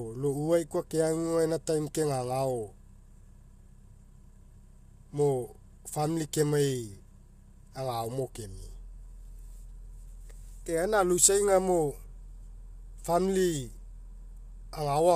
louai koa keagu aga gaina time' ai kegagao, mo famili kemai agaomo kemia. Ke gaina aloisai agamo famili agao